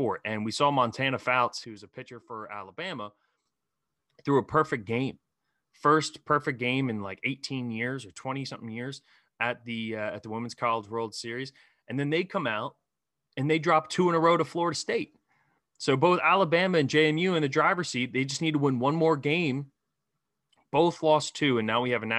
And we saw Montana Fouts, who's a pitcher for Alabama, threw a perfect game. First perfect game in like 18 years or 20 something years at the uh, at the Women's College World Series, and then they come out and they dropped two in a row to Florida State. So both Alabama and JMU in the driver's seat, they just need to win one more game. Both lost two, and now we have a